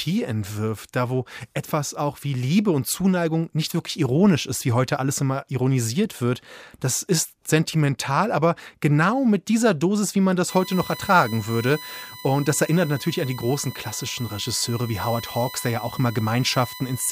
entwirft, da wo etwas auch wie Liebe und Zuneigung nicht wirklich ironisch ist, wie heute alles immer ironisiert wird. Das ist sentimental, aber genau mit dieser Dosis, wie man das heute noch ertragen würde. Und das erinnert natürlich an die großen klassischen Regisseure wie Howard Hawks, der ja auch immer Gemeinschaften